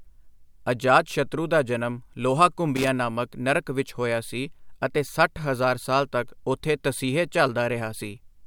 ਅਜਾਤਸ਼ਤਰੂ ਦਾ ਜਨਮ 'ਲੋਹਾਕੁੰਭੀਆ' ਨਾਂਮਕ ਨਰਕ ਵਿੱਚ ਹੋਇਆ ਸੀ ਅਤੇ ਸੱਠ ਹਜ਼ਾਰ ਸਾਲ ਤੱਕ ਉੱਥੇ ਤਸੀਹੇ ਝੱਲਦਾ ਰਿਹਾ ਸੀ।